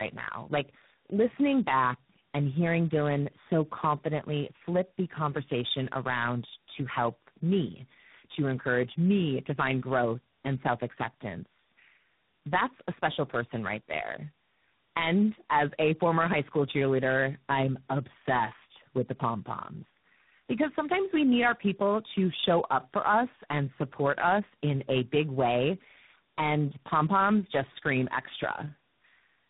right now. Like listening back and hearing Dylan so confidently flip the conversation around to help me, to encourage me to find growth and self acceptance. That's a special person right there. And as a former high school cheerleader, I'm obsessed with the pom poms because sometimes we need our people to show up for us and support us in a big way, and pom poms just scream extra.